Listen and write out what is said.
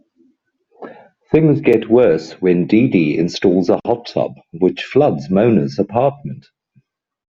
Things get worse when Dee Dee installs a hot tub, which floods Mona's apartment.